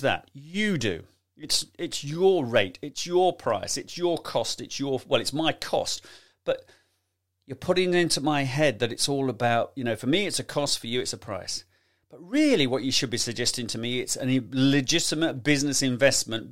that? You do. It's it's your rate, it's your price, it's your cost, it's your well, it's my cost, but you're putting into my head that it's all about you know for me it's a cost for you it's a price but really what you should be suggesting to me it's a legitimate business investment